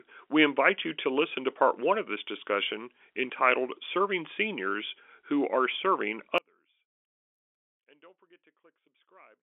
we invite you to listen to part one of this discussion entitled Serving Seniors Who Are Serving